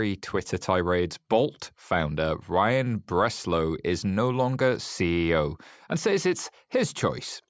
Twitter tirades, Bolt founder Ryan Breslow is no longer CEO and says it's his choice.